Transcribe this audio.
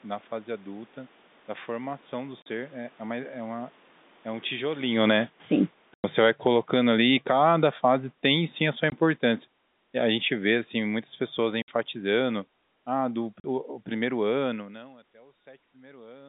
na fase adulta da formação do ser é, é, uma, é, uma, é um tijolinho, né? Sim. Então você vai colocando ali e cada fase tem sim a sua importância. E a gente vê assim muitas pessoas enfatizando ah, do o, o primeiro ano, não, até os sete primeiros